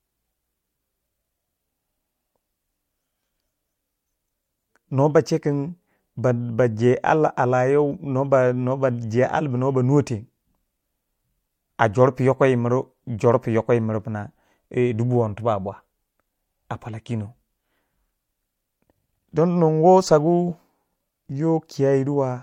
nuwa bache kin ba ba baje al al alayo nuwa ba nuwa ba nuwa teng a jor pu yoko yi mir jor pu yoko yi mur pina yi dubu wang tubak bwa a polau kinon don nu wo sagu yo kiya yirwa